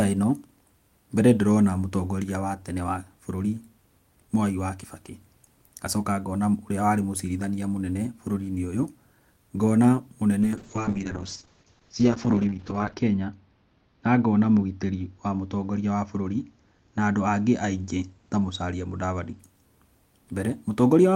ĩno, mbere ndĩrona mũtongoria watene wa bũrũri Mwai wa Kibaki, ngacoka ngona ũrĩa warĩ mũcirithania mũnene bũrũri-inĩ ũyũ, ngona mũnene wa biraro cia bũrũri witũ wa Kenya, nangona mũgitĩri wa mũtongoria wa bũrũri, nandũ angĩ aingĩ ta Musali Mudavadi, mbere mũtongoria wa